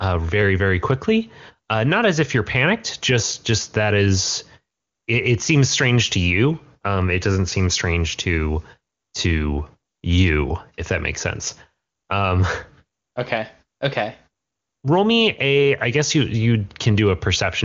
uh, very very quickly. Uh, not as if you're panicked, just just that is. It, it seems strange to you. Um, it doesn't seem strange to to you, if that makes sense. Um, okay. Okay. Roll me a. I guess you you can do a perception